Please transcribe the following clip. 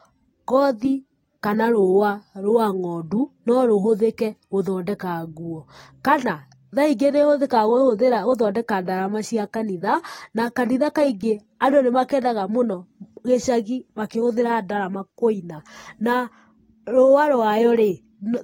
ngothi, kana rũũa rwa ng'ondu, no rũhũthike gũthondeka nguo, kana tha ingĩ nĩ ĩhũthĩkaga gũthondeka ndarama cia kanitha, na kanitha kaingĩ, andũ nĩmakenaga mũno, gĩcagi makihũthĩra ndarama kũina. Na, rũũa rwayo rĩ,